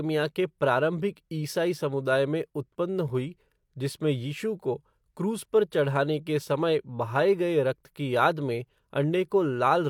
के प्रारंभिक ईसाई समुदाय में उत्पन्न हुई जिसमें यीशु को क्रूस पर चढ़ाए जाने के समय बहाए गए रक्त की याद में अंडे को लाल